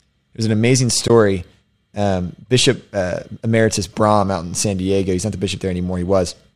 There's an amazing story. Um, bishop uh, Emeritus Brom out in San Diego, he's not the bishop there anymore, he was.